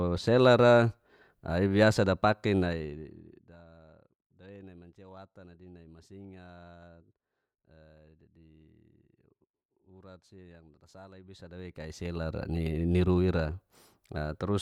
sela ra a biasa dapaki nai da dawei nai mancia watan adinai masingat, e di urat si yang tasala i bisa dawei kai sela ra ni ni ru ira. a tarus